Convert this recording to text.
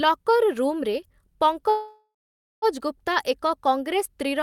locker ରୁମ୍‌ରେ ପଙ୍କଜ ଗୁପ୍ତା ଏକ କଂଗ୍ରେସ